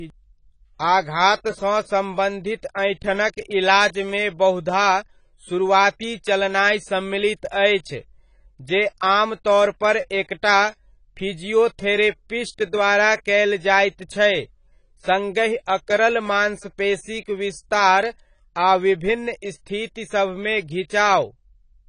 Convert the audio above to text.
आघात सँ सम्बन्धित ऐंठनक इलाजमे बहुधा शुरुआती चलनाय सम्मिलित अछि, जे आमतौर पर एकटा फिजियोथेरेपिस्ट द्वारा कयल जाइत छै, सङ्गहि अकड़ल मांसपेशीक विस्तार आ विभिन्न स्थितिसभमे घिचाव।